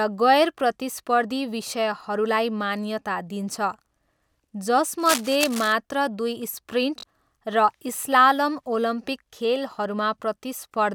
गैर प्रतिस्पर्धी विषयहरूलाई मान्यता दिन्छ, जसमध्ये मात्र दुई स्प्रिन्ट र स्लालम ओलम्पिक खेलहरूमा प्रतिस्पर्धा